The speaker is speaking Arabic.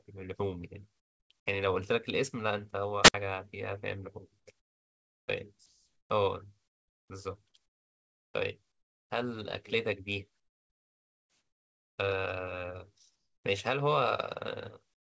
من اللحوم يعني يعني لو قلت لك الاسم لا انت هو حاجة فيها فاهم لحوم طيب اه بالظبط طيب هل أكلتك دي آه ماشي هل هو آه